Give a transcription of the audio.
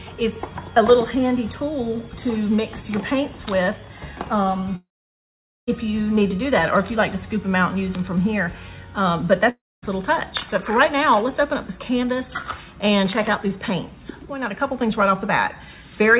it's a little handy tool to mix your paints with um, if you need to do that, or if you like to scoop them out and use them from here. Um, but that's little touch. But for right now, let's open up this canvas and check out these paints. Point out a couple things right off the bat. Very